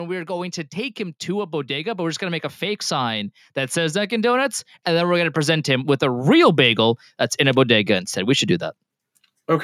we're going to take him to a bodega, but we're just going to make a fake sign that says Dunkin' Donuts, and then we're going to present him with a real bagel that's in a bodega instead. We should do that.